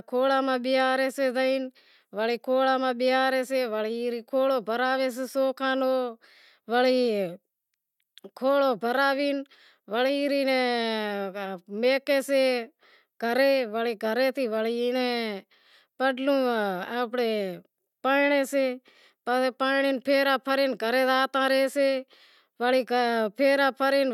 وڑی کھوڑے ما بیہاڑشے وڑی کھوڑو بھرائے سوکھاں نو وڑی کھوڑو بھراوی وڑی ای نی میکہے سے گھر وڑی گھرے تھین پسے پرنڑے سے وڑی پرنڑے پھیرا پھرے گھرے زاتا راسیں وڑی پھیرا پھرے